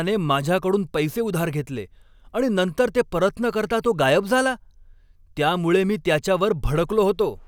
माझ्याकडून पैसे उधार घेतले आणि नंतर ते परत न करता तो गायब झाला, त्यामुळे मी त्याच्यावर भडकलो होतो.